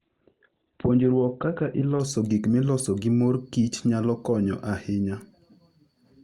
Puonjruok kaka iloso gik miloso gi mor kich nyalo konyo ahinya.